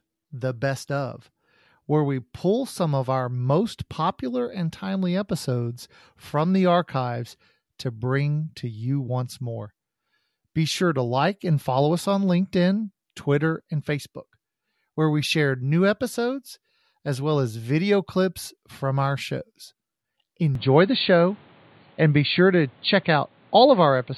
the best of, where we pull some of our most popular and timely episodes from the archives to bring to you once more. Be sure to like and follow us on LinkedIn, Twitter, and Facebook, where we share new episodes as well as video clips from our shows. Enjoy the show and be sure to check out all of our